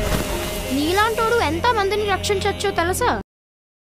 నీలాంటోడు ఎంత మందిని రక్షించచ్చో తెలుసా